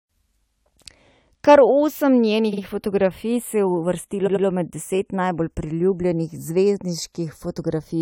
Kar osem njenih fotografij se je uvrstilo med deset najbolj priljubljenih zvezdniških fotografij